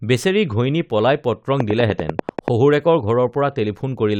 বেচেৰী ঘৈণী পলাই পত্ৰং দিলেহেঁতেন শহুৰেকৰ ঘৰৰ পৰা টেলিফোন